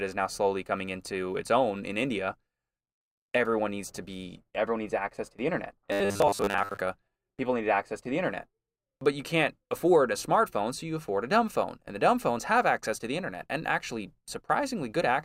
is now slowly coming into its own in India, everyone needs to be everyone needs access to the internet. And this is also in Africa. People need access to the internet but you can't afford a smartphone, so you afford a dumb phone. And the dumb phones have access to the internet and actually surprisingly good